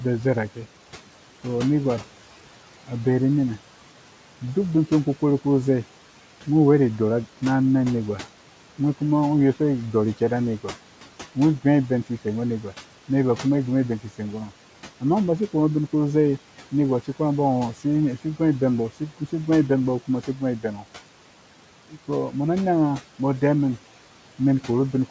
zezarake to anetigwar a beyi ri mine duk ubin kpi uku kore ku zei ngho iuwo ri idor na nan a natigwar ngho kuma uyesoɔ idor kei ra natigwar ngho iguõ ben sai gu anetigwar anetigwar kuma ai guõ bo ben isisei guna ngho, amma ubasi karungho ubin ku zei anetigwar asi whembo ngho ngho si guõ ibenbɔɔ ubɔɔ isi guõbo iben ngho. so umɔɔ na nanghe umum koru ubin